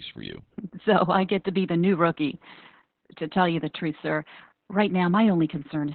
for you. So I get to be the new rookie. To tell you the truth, sir, right now my only concern